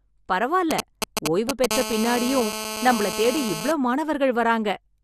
பரவால்ல, ஒய்வு பெற்ற பின்னாடியும் நம்மள தேடி இவ்ளோ மாணவர்கள் வராங்க.